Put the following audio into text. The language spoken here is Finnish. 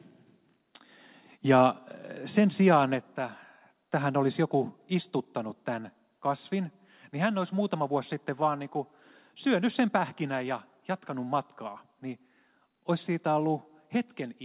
ja eh, sen sijaan, että tähän olisi joku istuttanut tämän kasvin, niin hän olisi muutama vuosi sitten vaan niin kuin syönyt sen pähkinän ja jatkanut matkaa. Niin olisi siitä ollut hetken